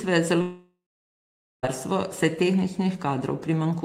je zelo gospodarstvo, saj tehničnih kadrov primanjkuje.